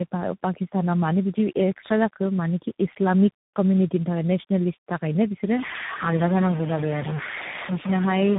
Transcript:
पकिस्तन मने बिजि एक्स्त्र धक, मने कि इस्लमिच् चोम्मुनित्य् धक, नतिओनलिस्त् धक जेने, बिसेर अल्द जन को जबे जरे। भिस्न है